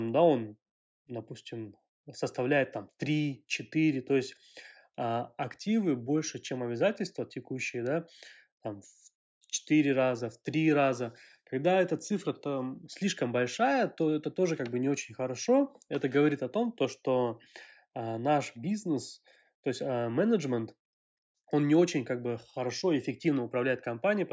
да, он, допустим, составляет там 3, 4, то есть э, активы больше, чем обязательства текущие, да, там, в четыре раза, в три раза. Когда эта цифра там слишком большая, то это тоже как бы не очень хорошо. Это говорит о том, то, что э, наш бизнес, то есть э, менеджмент, он не очень как бы хорошо и эффективно управляет компанией,